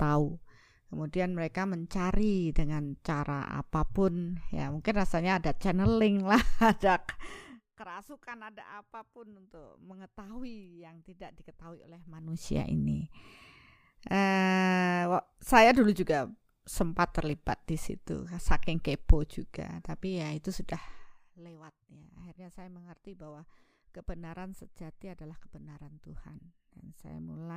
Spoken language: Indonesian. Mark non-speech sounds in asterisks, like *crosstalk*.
tahu kemudian mereka mencari dengan cara apapun ya mungkin rasanya ada channeling lah *laughs* ada kerasukan ada apapun untuk mengetahui yang tidak diketahui oleh manusia ini eh, saya dulu juga sempat terlibat di situ saking kepo juga tapi ya itu sudah lewat ya akhirnya saya mengerti bahwa kebenaran sejati adalah kebenaran Tuhan dan saya mulai